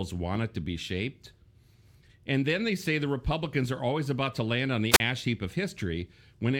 want it to be shaped. And then they say the Republicans are always about to land on the ash heap of history when